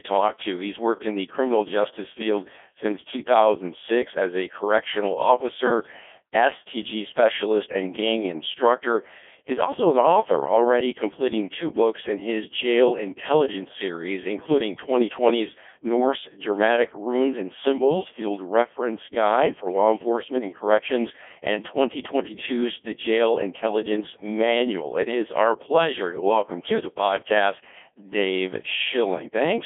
talk to. He's worked in the criminal justice field since 2006 as a correctional officer STG specialist and gang instructor. He's also an author, already completing two books in his jail intelligence series, including 2020's Norse Germanic Runes and Symbols Field Reference Guide for Law Enforcement and Corrections, and 2022's The Jail Intelligence Manual. It is our pleasure to welcome to the podcast Dave Schilling. Thanks